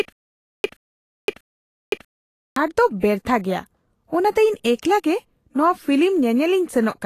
ᱴᱮᱦᱟᱴ ᱫᱚ ᱵᱮᱨᱛᱷᱟ ᱜᱮᱭᱟ, ᱚᱱᱟᱛᱮ ᱤᱧ ᱮᱠᱞᱟ ᱜᱮ ᱱᱚᱶᱟ ᱯᱷᱤᱞᱤᱢ ᱧᱮᱧᱮᱞᱤᱧ ᱥᱮᱱᱚᱜ